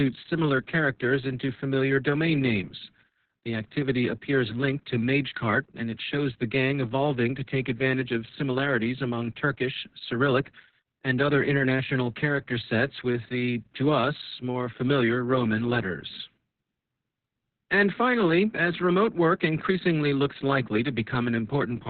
similar characters into familiar domain names. The activity appears linked to Magecart, and it shows the gang evolving to take advantage of similarities among Turkish, Cyrillic, and other international character sets with the, to us, more familiar Roman letters. And finally, as remote work increasingly looks likely to become an important